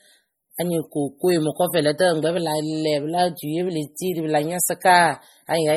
anyɩŋ kookoe mɨ kɔfɩlǝtǝpǝ ŋkpɛ pɨ la lɛ pɨlo otuye pɨ le siiri pɨ la nya sɩka anyɩŋ ya